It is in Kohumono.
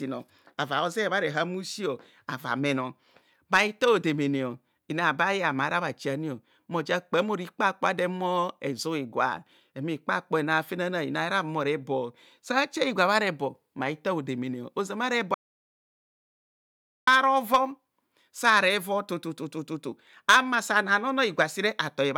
ava a'oze bhare hama bhusi ava men ma hitar hodemene inai abe ayah mara bha che ani mmo ja kpam ora ikpakpo adorehumo ezu higwa, ehumo ikpakpo ena afenana inai ere humor rebor sa che higwa bha rebor mahara hitar hodemene ozama rebo saro vob sare vob tu tu tu tu ama sa nk anono higwa sire atoi